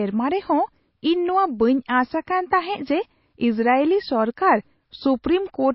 ᱥᱮᱨᱢᱟ ᱨᱮᱦᱚᱸ ᱤᱧ ᱱᱚᱣᱟ ᱵᱟᱹᱧ ᱟᱸᱥ ᱟᱠᱟᱱ ᱛᱟᱦᱮᱸᱜ ᱡᱮ ᱤᱥᱨᱟᱭᱮᱞᱤ ᱥᱚᱨᱠᱟᱨ ᱥᱩᱯᱨᱤᱢ ᱠᱳᱨᱴ